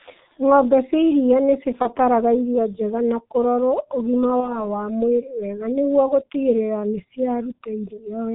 Ng'ombe cia iria nĩ cibataraga irio njega na kũrora ũgima wa mwĩrĩ wega nĩguo gũtigĩrĩra nĩ ciaruta iria